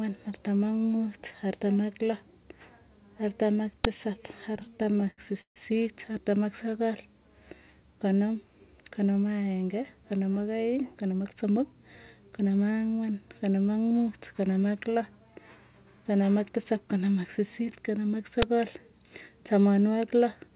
artam ak muut artam ak loo, artam ak tisap, artam ak sisit, artam ak sokol, konom, konom ak ageng'e, konom ak aeng, konom ak somok, konom ak ang'wan, konom ak muut, konoom ak loo, konoom ak tisap, konom ak sisit, konom ak sokol tamanwagik loo,